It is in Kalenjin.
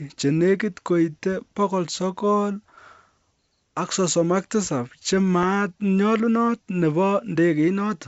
che negit koite 937 che maat nenyolunot nebo ndegeit noton